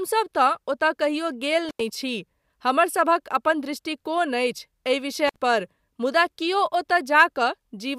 हमसब तँ ओतय कहियो गेल नहि छी, हमरसभक अपन दृष्टिकोण अछि एहि विषय पर मुदा कियो ओतय जा कऽ जीवन